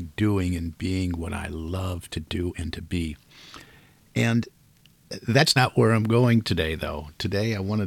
doing and being what I love to do and to be? And that's not where I'm going today, though. Today, I wanted